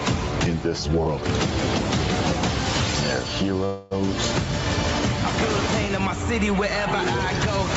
In this world, they're heroes. I feel the pain of my city wherever I go.